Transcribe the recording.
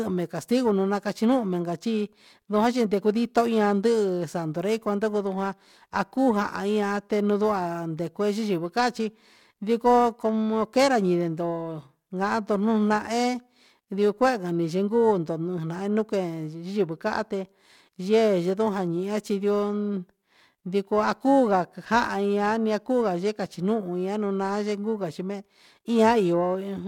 njume castigo nuu nunkachinuu inga chí oyen ndikondito ña'a nduu xatunré kuando noja'a akujaña teno'o ndua kue yiyi nokachí, iko como quiera inyindó, ndandu nuna hé ndiun kuani kinduu nduna enyuke yibuu katé yee nojania chindió, ndiko akuga jan ña'a akuu ndekachuya nuná ndian nduchí me'e ihá yo'o